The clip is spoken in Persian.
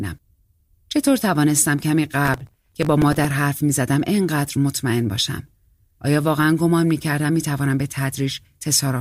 چطور توانستم کمی قبل که با مادر حرف می زدم اینقدر مطمئن باشم؟ آیا واقعا گمان می کردم می توانم به تدریج تسارا